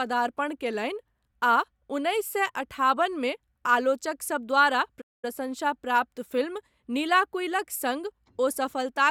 पदार्पण कयलनि आ उन्नैस सए अठाबन मे आलोचकसब द्वारा प्रसंशा प्राप्त फिल्म नीलाकुयिलक सङ्ग ओ सफलताक